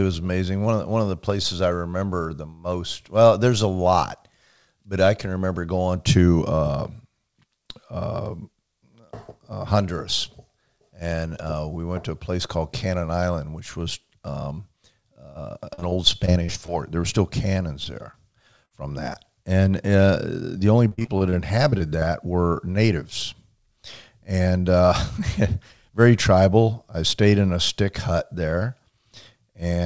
was amazing. One of the, one of the places I remember the most. Well, there's a lot, but I can remember going to uh, uh, uh, Honduras, and uh, we went to a place called Cannon Island, which was um, uh, an old Spanish fort. There were still cannons there from that. And uh, the only people that inhabited that were natives. And uh, very tribal. I stayed in a stick hut there. And